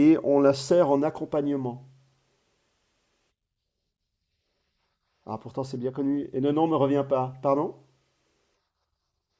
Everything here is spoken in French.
et on la sert en accompagnement. Ah, pourtant, c'est bien connu. Et le nom ne me revient pas. Pardon?